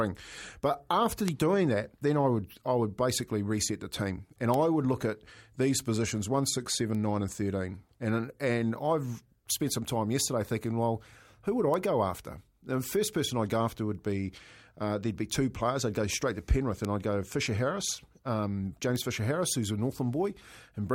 bring. But after doing that, then I would I would basically reset the team and I would look at these positions one, six, seven, nine, and thirteen. And and I've spent some time yesterday thinking, well, who would I go after? The first person I'd go after would be uh, there'd be two players. I'd go straight to Penrith and I'd go Fisher Harris, um, James Fisher Harris, who's a Northland boy, and bring